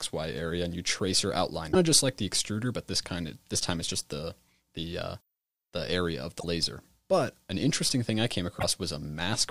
XY area and you trace your outline, of just like the extruder, but this kind of, this time it's just the, the, uh, the area of the laser. But an interesting thing I came across was a mask